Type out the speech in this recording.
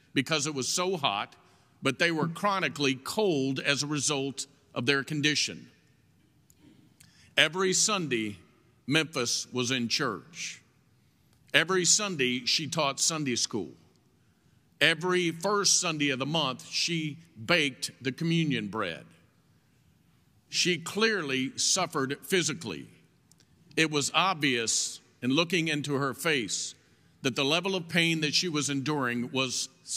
because it was so hot, but they were chronically cold as a result of their condition. Every Sunday, Memphis was in church. Every Sunday, she taught Sunday school. Every first Sunday of the month, she baked the communion bread. She clearly suffered physically. It was obvious in looking into her face that the level of pain that she was enduring was